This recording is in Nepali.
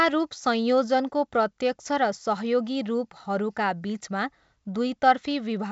संयोजनको प्रत्यक्ष र सहयोगी रूपहरूका बिचमा दुईतर्फी